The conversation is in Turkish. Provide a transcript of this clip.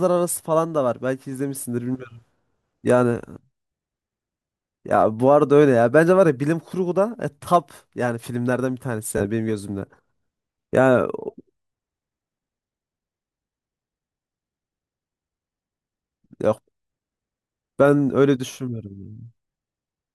Arası falan da var. Belki izlemişsindir bilmiyorum. Yani ya bu arada öyle ya. Bence var ya bilim kurgu da e, top yani filmlerden bir tanesi yani benim gözümde. Yani o- yok ben öyle düşünmüyorum.